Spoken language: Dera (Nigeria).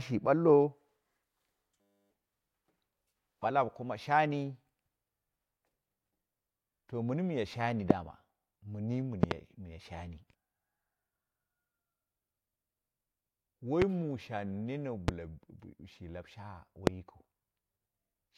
shi ballo, bala ma leung shani, to mɨni miya shani dama, muni mune miye shani, wai mu shani nen bɨla shi shi lau shawa wai yikiu,